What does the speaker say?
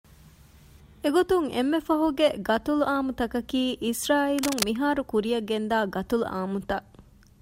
އެގޮތުން އެންމެ ފަހުގެ ގަތުލުއާންމުތަކަކީ އިސްރާއީލުން މިހާރު ކުރިޔަށްގެންދާ ގަތުލުއާންމުތައް